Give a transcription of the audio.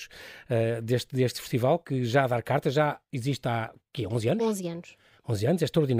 uh, deste, deste festival, que já a dar carta já existe há que, 11 anos? 11 anos. 11 anos, é extraordinário